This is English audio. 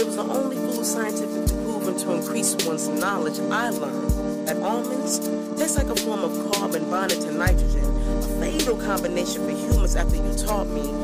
it was the only food scientific increase one's knowledge, I learned that almonds taste like a form of carbon bonded to nitrogen, a fatal combination for humans after you taught me